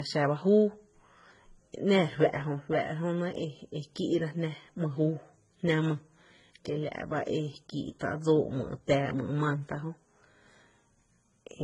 xa ba júú e ‘náá re fⱥ’ re fⱥⱥ’ra jönɇ e kii’ra jná ‘myy’ juu jná my, kiela’ ba kii’ tá’ dsóó ‘myy’ tⱥⱥ, ‘myy’ mánta jö